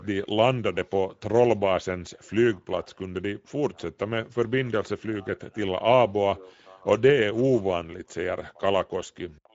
de landade på Trollbasens flygplats kunde de fortsätta med förbindelseflyget till Aboa och det är ovanligt, säger Kalakoski.